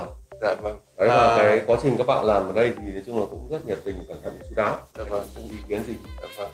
dạ vâng đấy à... là cái quá trình các bạn làm ở đây thì nói chung là cũng rất nhiệt tình cẩn thận chú đáo dạ vâng không ý kiến gì dạ vâng